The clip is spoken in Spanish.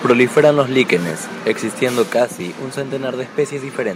proliferan los líquenes, existiendo casi un centenar de especies diferentes.